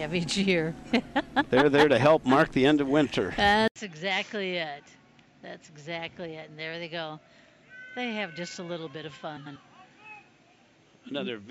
of each year. they're there to help mark the end of winter. That's exactly it. That's exactly it. And there they go. They have just a little bit of fun. Another